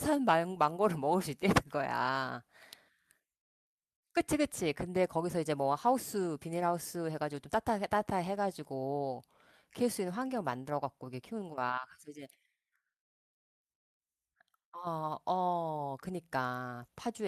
망, 망고를 먹을 수 있다는 거야. 그치, 그치. 근데 거기서 이제 뭐 하우스, 비닐하우스 해가지고 좀 따뜻하, 따뜻하 해가지고 키울 수 있는 환경 만들어갖고 이게 키우는 거야. 그래서 이제, 어, 어, 그니까.